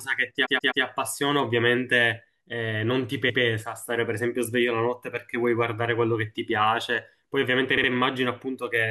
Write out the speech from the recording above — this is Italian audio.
che ti appassiona, ovviamente eh, non ti pesa stare per esempio sveglio la notte perché vuoi guardare quello che ti piace. Poi ovviamente immagino appunto che